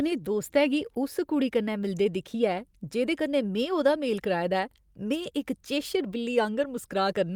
दोस्तै गी उस कुड़ी कन्नै मिलदे दिक्खियै जेह्दे कन्नै में उ'दा मेल कराए दा ऐ, में इक चेशर बिल्ली आंह्गर मुस्कराऽ करनां।